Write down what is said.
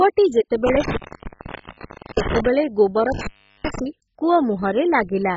କୂଅଟି ଯେତେ ସେତେବେଳେ ଗୋବର ଆସି କୂଅ ମୁଁହରେ ଲାଗିଲା ।